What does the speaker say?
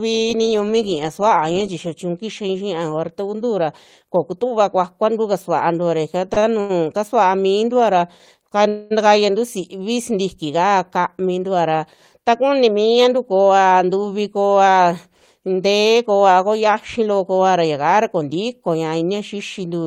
i'ini yumi kiiña kukuaña chi xaa chiñu kixaña xia kua ra takuntu ra kokutuva kuakuantu kasuantua ra ika ta nuu, ta suvaa mintuara katakayantu sivi sintikika kamintua ra takuni miantu kooa, tuvi koa ntee koa a ko xiayi loo koara yaka ra kontiko ñaa inia xixintu